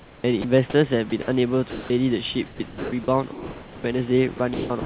and investors have been unable to steady the ship with a rebound of Wednesday running out of